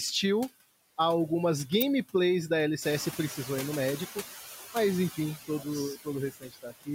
resistiu a algumas gameplays da LCS e precisou ir no médico. Mas enfim, todo, todo o restante está